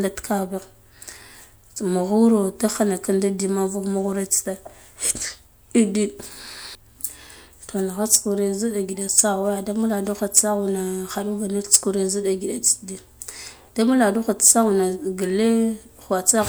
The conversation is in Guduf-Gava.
kida kaba mughuro da ghina kinda di mughuro taitar toh naghuta kure gida ngiɗa tsagwe da mukindu kha tsaghwena khaduka dits kure ziɗa ngiɗa tsidiyan da maladukha tsaguna khaduka dits kure ziɗa ngiɗa tsidiyan da muladukha tsaguna nghe khwatsi